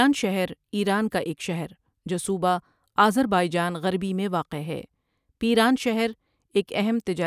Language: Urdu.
پیرانشہر ایران کا ایک شہر جو صوبہ آذربائیجان غربی میں واقع ہے پیرانشهر ایک اہم